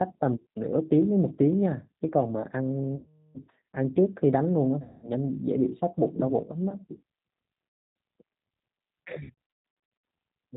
cách tầm nửa tiếng đến một tiếng nha chứ còn mà ăn ăn trước khi đánh luôn á nhanh dễ bị sắp bụng đau bụng lắm á